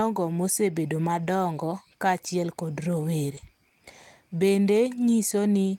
jogo mosebedo madongo ka achiel kod rowere. Bende nyiso ni